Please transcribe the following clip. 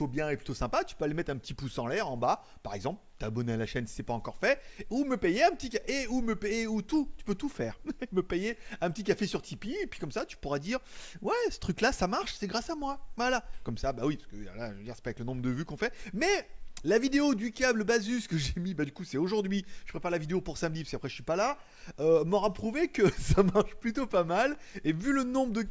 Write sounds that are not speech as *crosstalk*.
bien et plutôt sympa, tu peux aller mettre un petit pouce en l'air en bas, par exemple, t'abonner à la chaîne si c'est pas encore fait, ou me payer un petit et ou me payer ou tout, tu peux tout faire. *laughs* me payer un petit café sur Tipeee et puis comme ça, tu pourras dire ouais, ce truc là, ça marche, c'est grâce à moi. Voilà. Comme ça, bah oui, parce que là, je veux dire, c'est pas avec le nombre de vues qu'on fait, mais la vidéo du câble Basus que j'ai mis, bah du coup c'est aujourd'hui, je prépare la vidéo pour samedi parce après je suis pas là, euh, m'aura prouvé que *laughs* ça marche plutôt pas mal. Et vu le nombre de